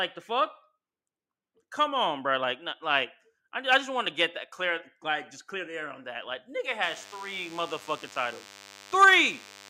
Like, the fuck? Come on, bro. Like, not like. I, I just want to get that clear, like, just clear the air on that. Like, nigga has three motherfucking titles. Three.